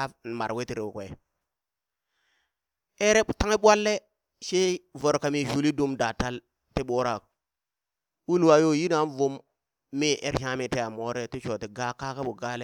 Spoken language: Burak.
mar witiriu kwe, ere tanghe ɓwalle she voro kamin shuli dum da tal ti ɓurak, wulwa yo yinan vum, mi ere shangha mi teha more ti shoti gaa kaa kaɓo gale,